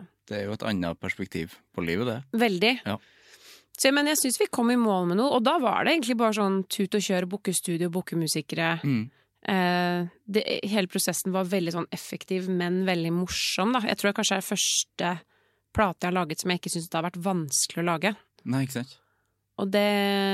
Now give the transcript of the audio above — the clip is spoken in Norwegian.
det er jo et annet perspektiv på livet, det. Veldig. Ja. Så, men jeg syns vi kom i mål med noe, og da var det egentlig bare sånn tut og kjør, booke studio, booke musikere. Mm. Eh, det, hele prosessen var veldig sånn effektiv, men veldig morsom, da. Jeg tror jeg kanskje er første plate jeg har laget som jeg ikke syns det har vært vanskelig å lage. Nei, ikke sant? Og det